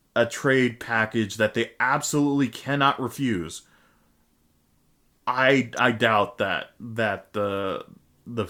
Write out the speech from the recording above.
a trade package that they absolutely cannot refuse. I I doubt that that the the